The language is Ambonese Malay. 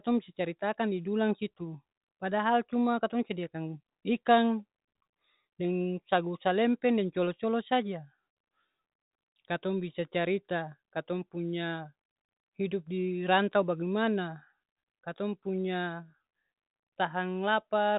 katong bisa carita akang di dulang situ. Padahal katong cuma sediakan ikang deng sagu salempeng deng colo-colo saja. Katong bisa carita katong pung hidop di rantau bagemana. Katong punya tahang lapar,